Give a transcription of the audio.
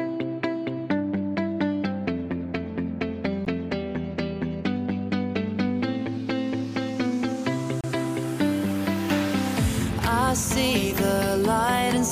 I see the light